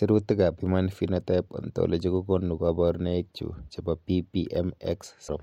Sirutikab Human Phenotype Ontology kokonu koborunoikchu chebo PPM X syndrome.